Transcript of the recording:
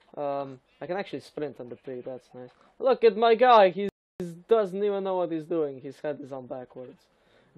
Um, I can actually sprint on the pig, that's nice. Look at my guy, he doesn't even know what he's doing. His head is on backwards.